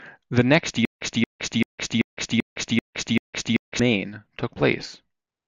The next Main, took place.